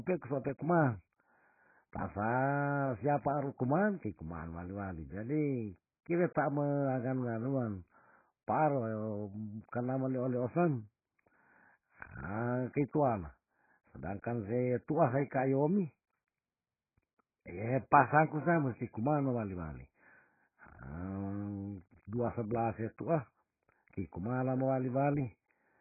soopek soopek kuman taan sa siapa aru kuman kei kuman wali wali jadi ki weta me weakan weanuan paar weom kerna melioliosen ya kei tuana sedangkan se tuah sei ka ayomi eyeye pasangku sa musti kuman mewali wali dua seblah se tuah kei kumala mewali wali